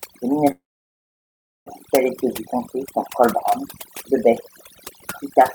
les municipalités du comté sont Collbran, De Beque, Fruita